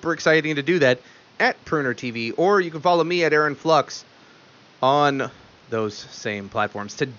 exciting to do that at Pruner TV, or you can follow me at Aaron Flux on those same platforms.